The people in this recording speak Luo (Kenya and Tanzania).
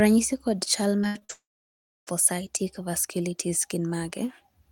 ranyisi kod chal mar tuo Lymphocytic vasculitis gin mage?